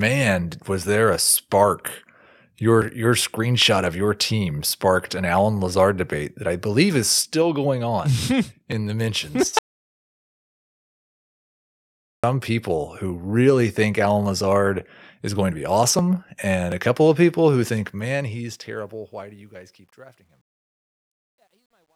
man, was there a spark. Your your screenshot of your team sparked an Allen Lazard debate that I believe is still going on in the mentions. some people who really think Allen Lazard – is going to be awesome, and a couple of people who think, man, he's terrible. Why do you guys keep drafting him? Yeah, he's my wide